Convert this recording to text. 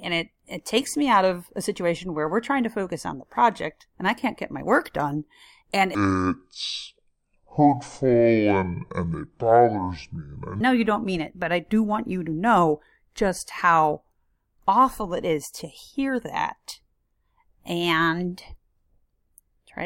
and it it takes me out of a situation where we're trying to focus on the project, and I can't get my work done, and it's hurtful and and it bothers me, and I know you don't mean it, but I do want you to know just how awful it is to hear that, and Try